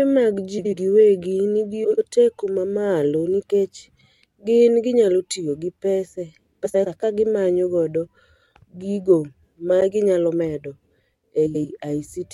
mag ji giwegi nigi oteku ma malo nikech gin ginyalo tiyo gi pese, pesa ka gimanyo godo gigo ma ginyalo medo ei ICT